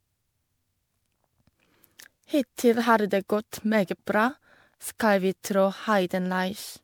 Hittil har det gått meget bra, skal vi tro Heidenreich.